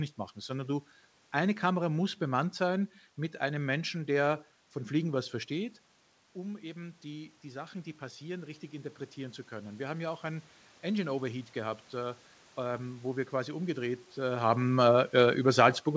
nicht machen, sondern du, eine Kamera muss bemannt sein mit einem Menschen, der von Fliegen was versteht um eben die, die Sachen, die passieren, richtig interpretieren zu können. Wir haben ja auch ein Engine Overheat gehabt, äh, ähm, wo wir quasi umgedreht äh, haben äh, äh über Salzburg